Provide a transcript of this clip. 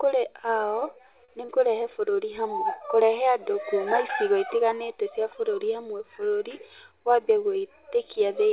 kũrĩ ao nĩ kũrehe bũrũri hamwe , kũrehe andũ kuuma icigo itiganĩte cia bũrũri hamwe , bũrũri ũambie gũitĩkia